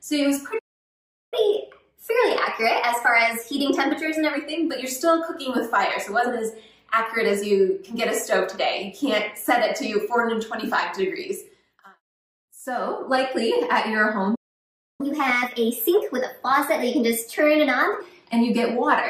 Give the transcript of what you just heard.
So it was pretty fairly accurate as far as heating temperatures and everything, but you're still cooking with fire, so it wasn't as accurate as you can get a stove today. You can't set it to 425 degrees. So likely at your home, you have a sink with a faucet that you can just turn a knob and you get water.